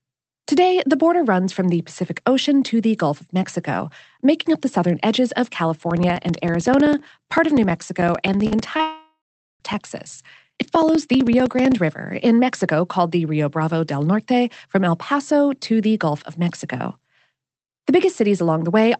Today, the border runs from the Pacific Ocean to the Gulf of Mexico, making up the southern edges of California and Arizona, part of New Mexico, and the entire Texas. It follows the Rio Grande River in Mexico, called the Rio Bravo del Norte, from El Paso to the Gulf of Mexico. The biggest cities along the way